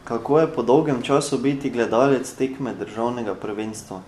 Kako je po dolgem času biti gledalec tekme državnega prvenstva?